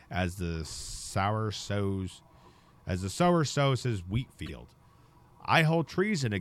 as the sower sows as the sower sows his wheat field. I hold treason